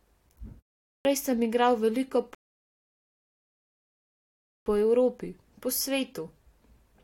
Prej sem igral veliko po Evropi, po svetu.